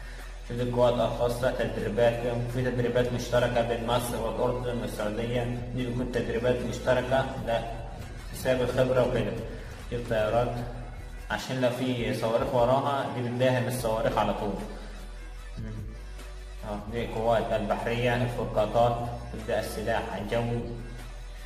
كده القوات الخاصة تدريبات في تدريبات مشتركة بين مصر والأردن والسعودية دي بيكون تدريبات مشتركة لاكتساب الخبرة وكده دي الطيارات عشان لو في صواريخ وراها دي بتداهم الصواريخ على طول دي قوات البحرية الفرقاطات تبدأ السلاح الجوي